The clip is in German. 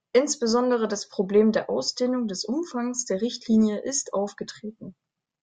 Insbesondere das Problem der Ausdehnung des Umfangs der Richtlinie ist aufgetreten.